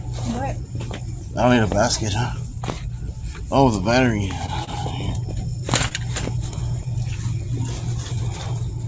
What? I don't need a basket, huh? Oh, the battery.